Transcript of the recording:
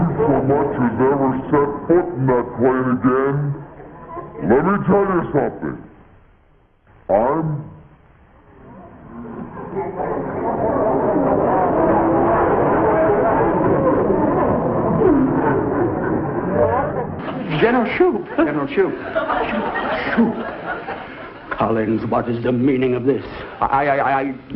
so much as ever set foot in that plane again. Let me tell you something. I'm... General Shoup. General Shoup. Shoup. Collins, what is the meaning of this? I, I, I...